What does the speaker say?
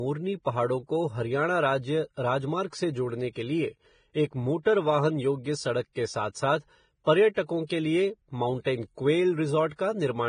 मोरनी पहाड़ों को हरियाणा राज्य राजमार्ग से जोड़ने के लिए एक मोटर वाहन योग्य सड़क के साथ साथ पर्यटकों के लिए माउंटेन क्वेल रिज़ॉर्ट का निर्माण